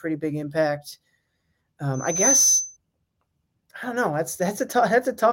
pretty big impact. Um, I guess I don't know. That's that's a tough that's a tough